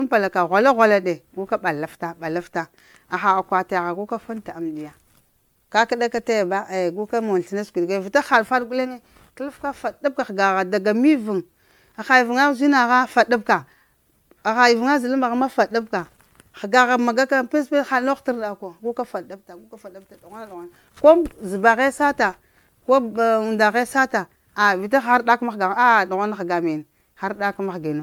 palunpalaka ghwala ghwalaɗe, guka ɓalaffa ɓalaffa, pha akwatiyaha guka fəŋta amndiya, kakəɗa ka ta ya ba aya guka mon sləna səkwiɗ guleŋ vita ha faɗa guleŋ kəlefka faɗapka həgasha da ga miruŋ, haha ivuŋga uzinha faɗabka, pha ivuŋga zəɗalam mbagh ma faɗabka həga gha magak pes-pesa hal nogh t'rdala wo guka faɗabta, guka faɗabta ɗughwana ɗughwana. Ko zəbaghe sata, ko undaghe sata, a vita pha arɗak mahgagha a ɗughwana həga mene ha arɗaka mahginu